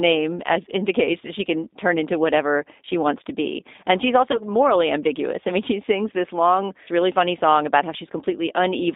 name, as indicates, that she can turn into whatever she wants to be. And she's also morally ambiguous. I mean, she sings this long, really funny song about how she's completely unevil